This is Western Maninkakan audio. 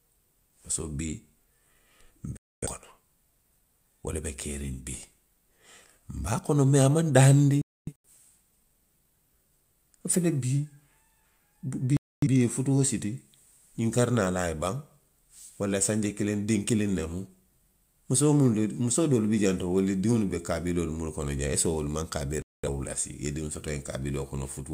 Musoo bii. nbe kono. wo le be keeriŋ bii. Nbe a kono mee a maŋ ndahaand; a fele bii, bii i ye futuo siti, ňiŋ kari naalaa a ye baŋ, walla sanji kiliŋ diŋ kiliŋ ne mu, musoo; mu, musoo doolu bi jaŋ to. wolu diŋolu be kaabiloolu munnu kono jaŋ, esiko wolu maŋ kaabila woorowula sii, i ye diŋo soto ňiŋ kaabiloo kono, futuo